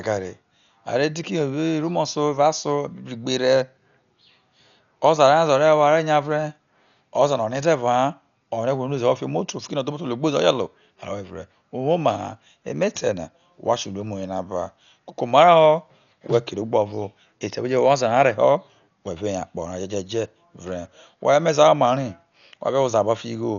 aro irumoso evao aso bru igbere oza nya ze ore woi are nya vre, oza no orie ediro ha, orie egwo no ono ze na owoi fi o omoto fiki no odhe omoto logbo ze oje lo ore woi vre uwoma na emete na wa se iluemu ye na ba, koko oma ra ho whe keria egbe oro ete whe je nue oza ra reho whe re yo akpo ra jeje je vre, whe emeza oma ri wa be woze abo fio igho,